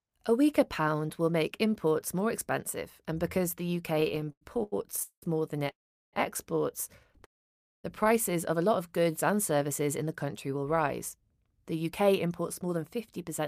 A weaker pound will make imports more expensive, and because the UK imports more than it exports, the prices of a lot of goods and services in the country will rise. The UK imports more than 50%